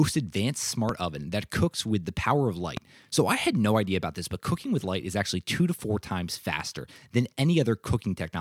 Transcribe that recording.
most advanced smart oven that cooks with the power of light. So, I had no idea about this, but cooking with light is actually two to four times faster than any other cooking